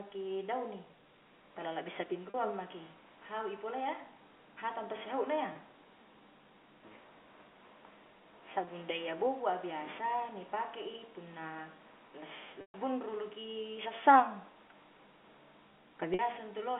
maki douni, tala bissa pinruang maki, hau i pole iya hatang pa isse hau na iya, sabun dayya bubuk a biasa ni pakei punna labbunruluki sassaang ka biasa intu lohe